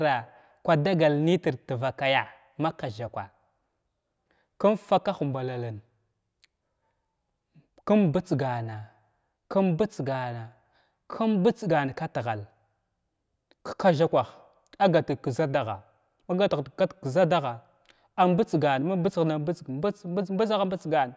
tirra kwadagal nətir tarakaya ma kwazakwa kum faka ka humballalən kum bətsgana kum bətsgana bum bətsgan ka tahəlng ka ka zhakwah agatət ka zadahama gadhət galg ka zadaha am batsgan ma mbitsɦana bitsga mbits mbits mbits agha mbitsgan